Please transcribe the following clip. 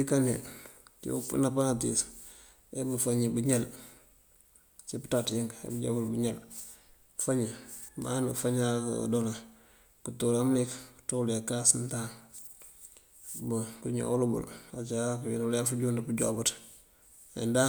uyënkan uwí, cunk nampaţ nantíis, ajá bëfañ bëñal ací pëţaţ ink ajá búujápil bëñal, këëfañ má bafañaa bëëndolan këëntolan mëlik këënţúl dí kákas nëëndáan. Boŋ këñawël bël acá këwín ulef jundí pëënjúuwáabëţ. Me ndank